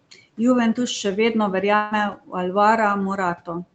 Juventus še vedno verjame v Alvara Morato.